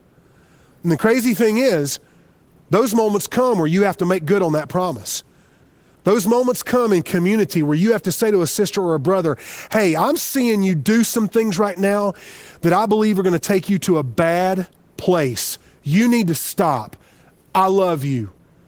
And the crazy thing is, those moments come where you have to make good on that promise. Those moments come in community where you have to say to a sister or a brother, Hey, I'm seeing you do some things right now that I believe are going to take you to a bad place. You need to stop. I love you.